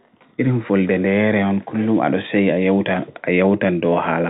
Iri wolɗe nɗeyere on kullum aɗo seyi a yeutan ɗou hala